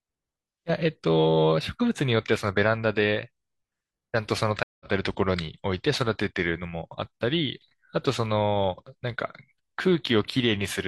いや、えっと、植物によってはそのベランダで、ちゃんとその太たるところに置いて育ててるのもあったり、あとその、なんか空気をきれいにする